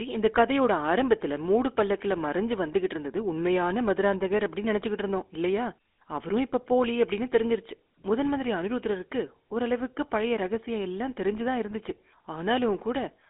இந்த கதையோட ஆரம்பத்துல மூடு பல்லக்கில் மறைஞ்சு வந்துகிட்டு இருந்தது உண்மையான மதுராந்தகர் அப்படின்னு நினைச்சுக்கிட்டு இருந்தோம் இல்லையா அவரும் இப்போ போலி அப்படின்னு தெரிஞ்சிருச்சு முதன் மந்திரி அனிருத்ரருக்கு ஓரளவுக்கு பழைய ரகசியம் எல்லாம் தெரிஞ்சுதான் இருந்துச்சு ஆனாலும் கூட